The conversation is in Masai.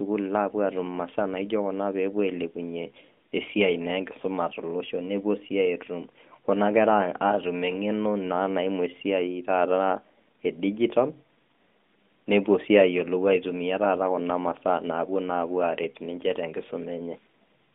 esukul aatum imaasaa naijio kuna pee epuo ailepunye esiai enkisuma tolosho kuna kera atum eng'eno edigitol nepuo sii ayiolou atimuya kuna maasaa naret tengisuma enye.